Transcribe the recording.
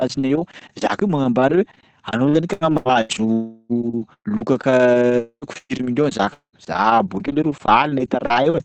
taratasinay eo za keo magnambara hoe anao zany karaha mahazo loka ka- tsy haiko firy million zaka io, za bôkeo leroa faly nahita raha io e